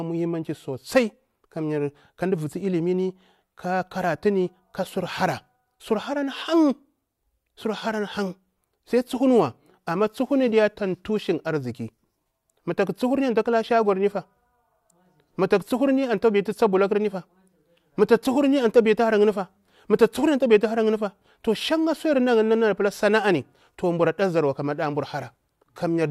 muhammanci sosai kamya ka mda vusu ilimini ka karatu ni sur hara, sur harani hang sai tsuhunwa amma, tsuhun diya tsan tushin arziki ma ta tsuhun anta ƙala shagor ni fa, mah ta tsuhurni anta betu cha block fa mah ta tsuhurni anta beta hara na yinfa, shan sana'a ni mbura de zawa ka maɗa bur hara kamya